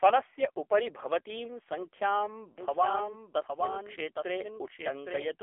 फलस्य उपरि भवतीं सङ्ख्यां भवान् तस्मिन् क्षेत्रे उट्टङ्कयतु।